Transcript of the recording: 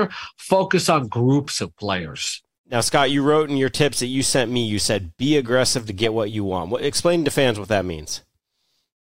Focus on groups of players. Now, Scott, you wrote in your tips that you sent me. You said be aggressive to get what you want. What, explain to fans what that means.